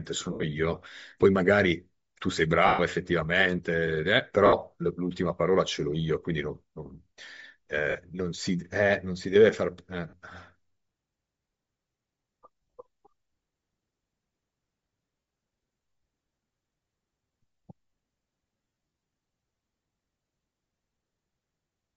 sono io, poi magari tu sei bravo effettivamente, eh, però l- l'ultima parola ce l'ho io, quindi non, non- eh, non si, eh, non si deve far... eh,